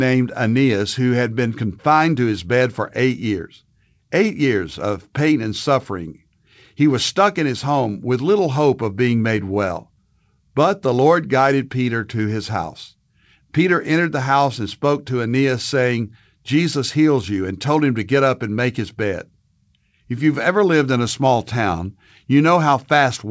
named Aeneas who had been confined to his bed for eight years. Eight years of pain and suffering. He was stuck in his home with little hope of being made well. But the Lord guided Peter to his house. Peter entered the house and spoke to Aeneas, saying, Jesus heals you, and told him to get up and make his bed. If you've ever lived in a small town, you know how fast